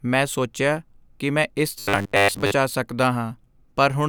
ਮੈਂ ਸੋਚਿਆ ਕੀ ਮੈਂ ਇਸ ਤਰ੍ਹਾਂ ਟੈਕਸ ਬਚਾ ਸਕਦਾ ਹਾਂ, ਪਰ ਹੁਣ